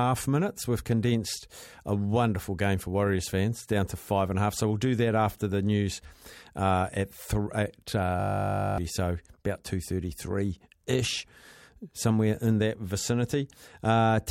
half minutes. We've condensed a wonderful game for Warriors fans down to five and a half. So we'll do that after the news uh, at, th- at uh, so about 2.33-ish somewhere in that vicinity. Uh,